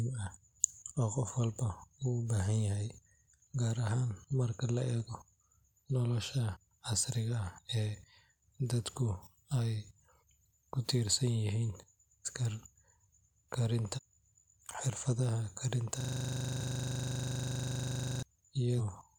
ah oo qof walba uu u baahan yahay, gaar ahaan marka la eego nolosha casriga ah ee dadku ay ku tiirsan yihiin iskar karinta. Xirfadaha karintu iyadoo